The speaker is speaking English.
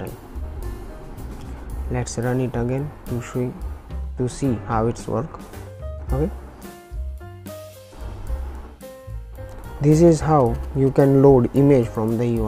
let's run it again to see to see how it's work okay this is how you can load image from the